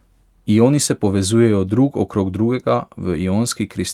Ioni se povezujejo drug okrog drugega v ionski